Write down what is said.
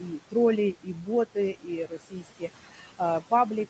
і тролі, і боти, і російські е, пабліки.